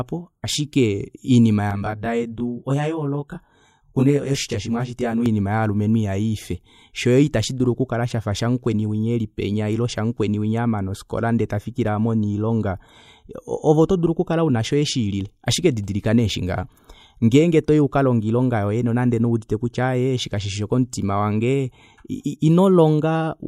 aapo ashike oinima yo mbadayedu oya yooloka okuna oshitya shimwe hashiti oinima yovalumenhu ihayiife shoye ita shidulu okukala shafa shamukweni eli penya ile shamukweni winaya amana ofikola ndee tafikile amona oilonga ove otodulu okukal auna shoye shililile ashike didilika nee eshi ngaha ngenge toyi ukalonge oilonga yoye nonande owuudite kutya aaye eshi kashishi shokomutima wange inolonga